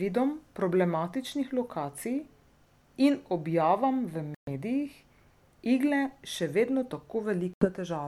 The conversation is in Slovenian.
problematičnih lokacij in objavam v medijih igle še vedno tako velika težava?